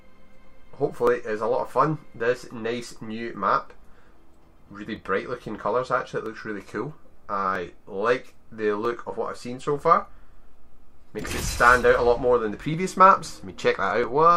hopefully it's a lot of fun. This nice new map. Really bright looking colours actually. It looks really cool. I like the look of what I've seen so far. Makes it stand out a lot more than the previous maps. Let me check that out. What?